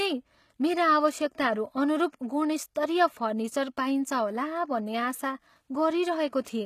मेरा आवश्यकताहरू अनुरूप गुणस्तरीय फर्निचर पाइन्छ होला भन्ने आशा गरिरहेको थिएँ।